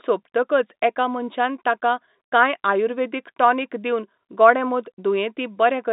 सोंपतकच एका मनशान ताका कांय आयुर्वेदीक टॉनिक दिवन गोडेंमूत दुयेंती बरे